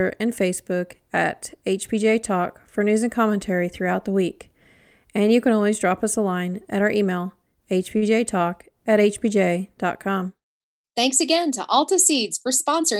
and Facebook at HPJ Talk for news and commentary throughout the week. And you can always drop us a line at our email, hpjtalk at hpj.com. Thanks again to Alta Seeds for sponsoring